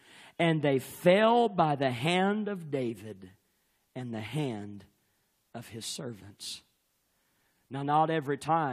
And they fell by the hand of David and the hand of his servants. Now, not every time